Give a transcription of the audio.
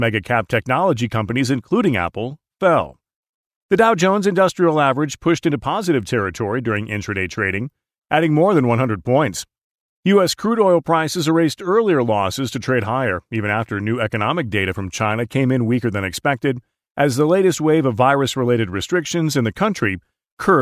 mega-cap technology companies including Apple fell. The Dow Jones Industrial Average pushed into positive territory during intraday trading, adding more than 100 points. U.S. crude oil prices erased earlier losses to trade higher, even after new economic data from China came in weaker than expected, as the latest wave of virus related restrictions in the country curbed